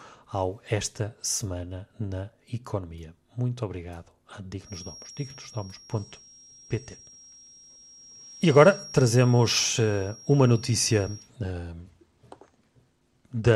ao Esta Semana na Economia. Muito obrigado a Dignos Domos, dignosdomos.pt. E agora trazemos uh, uma notícia